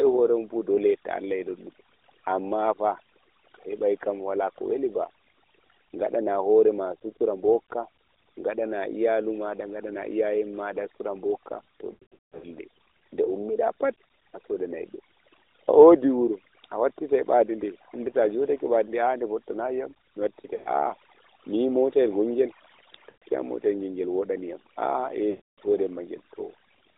hore mun fu dole yetta e don dum amma fa to hebai kam wala ko weli ba ngadana hore ma sutura mbokka ngadana iyalu mada ngadana iyaye en mada sutura mbokka to dum hunde welde nde ummida pat a sodanai be a wodi wuro a watitai mbade de hande ta jodake mbade de a'a nde fottanayi yam mi watitai a'a mi yi motayel gongel gaskiya motayel gel ngel wodani yam a'a e sodai irin magel to